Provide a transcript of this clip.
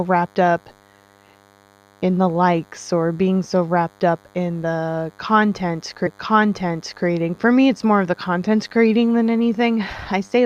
wrapped up in the likes or being so wrapped up in the content creating. For me, it's more of the content creating than anything. I say